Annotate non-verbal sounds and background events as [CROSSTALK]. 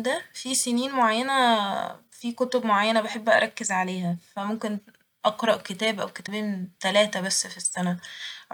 ده ، في سنين معينة [HESITATION] في كتب معينة بحب أركز عليها ف ممكن أقرأ كتاب أو كتابين تلاتة بس في السنة ،